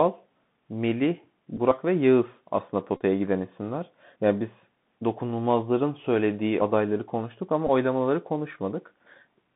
Melih, Burak ve Yağız aslında potaya giden isimler. Yani biz dokunulmazların söylediği adayları konuştuk ama oylamaları konuşmadık